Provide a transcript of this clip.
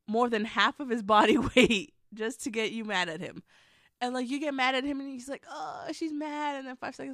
more than half of his body weight just to get you mad at him and like you get mad at him and he's like oh she's mad and then five seconds